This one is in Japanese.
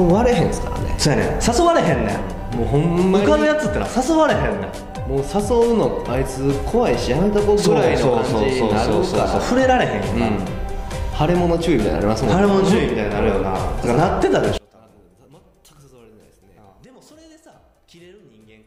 誘われへんすからねそうやね誘われへんねんもうほんまに他のやつってのは誘われへんねんもう誘うのあいつ怖いしやめとこうぐらいの感じになるから触れられへんよな、うん腫れ物注意みたいなありますもんね腫れ物注意みたいになるよなだからなってたでしょ多分全く誘われてないですねでもそれでさ切れる人間